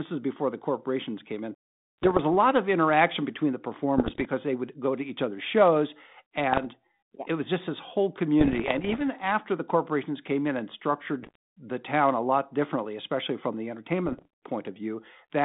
this is before the corporations came in, there was a lot of interaction between the performers because they would go to each other's shows and yeah. it was just this whole community. And even after the corporations came in and structured the town a lot differently, especially from the entertainment point of view,